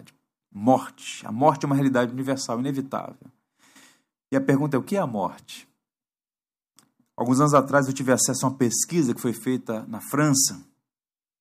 Morte. A morte é uma realidade universal, inevitável. E a pergunta é: o que é a morte? Alguns anos atrás eu tive acesso a uma pesquisa que foi feita na França.